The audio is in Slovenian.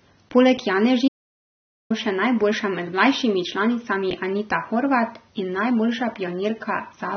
Poleg Janežiča še najboljša med mlajšimi članicami Anita Horvat in najboljša pionirka